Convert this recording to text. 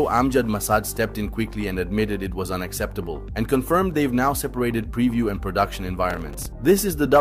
Amjad Masad stepped in quickly and admitted it was unacceptable, and confirmed they've now separated preview and production environments. This is the